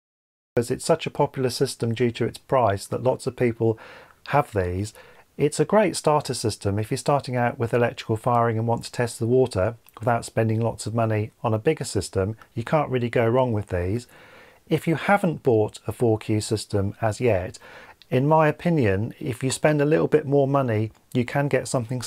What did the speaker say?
because it's such a popular system due to its price that lots of people have these it's a great starter system if you're starting out with electrical firing and want to test the water without spending lots of money on a bigger system. You can't really go wrong with these. If you haven't bought a 4 cue system as yet, in my opinion, if you spend a little bit more money, you can get something